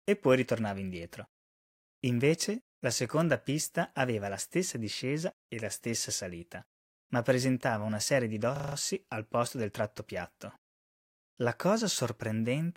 e poi ritornava indietro. Invece, la seconda pista aveva la stessa discesa e la stessa salita, ma presentava una serie di dossi al posto del tratto piatto. La cosa sorprendente